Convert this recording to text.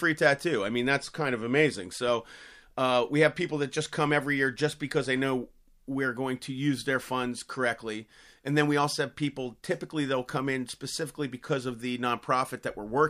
free tattoo i mean that's kind of amazing so uh, we have people that just come every year just because they know we're going to use their funds correctly and then we also have people typically they'll come in specifically because of the nonprofit that we're working